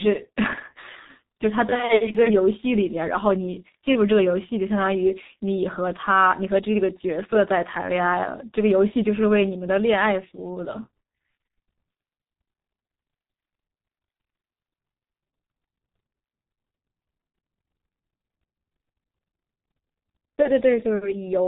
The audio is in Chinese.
是就是他在一个游戏里面，然后你进入这个游戏，就相当于你和他，你和这个角色在谈恋爱了。这个游戏就是为你们的恋爱服务的。对对对，就是乙游